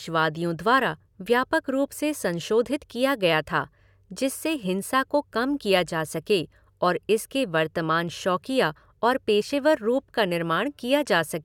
उपनिवेशवादियों द्वारा व्यापक रूप से संशोधित किया गया था, जिससे हिंसा को कम किया जा सके और इसके वर्तमान शौकिया और पेशेवर रूप का निर्माण किया जा